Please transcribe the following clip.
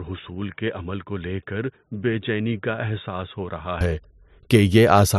حصول کے عمل کو لے کر بے چینی کا احساس ہو رہا ہے کہ یہ